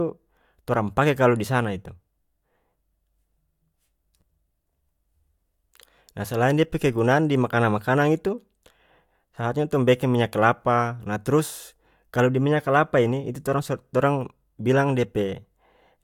torang pake kalu di sana itu nah selain dia pe kegunaan di makanang makanang itu tong bekeng minya kelapa nah trus kalu di minya kelapa ini itu torang torang bilang dia pe